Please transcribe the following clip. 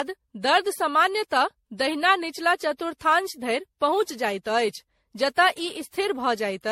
दर्द सामान्यतः, दहिना निचला चतुर्थांश धरि, पहुञ्चि जाइत अछि, जतय ई स्थिर भऽ जाइत